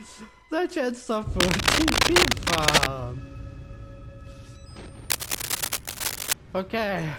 skjønt så fort. Fy faen. OK.